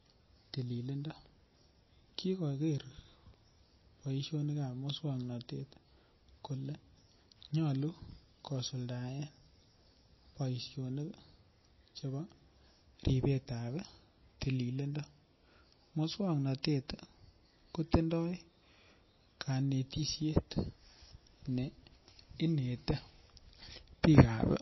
tililindo kikoker boisionik ab moswoknatet kole nyolu kosuldaen boisinikyik chebo ribet ab tililindo moswoknatet ko tindoi kanetisiet ab bikap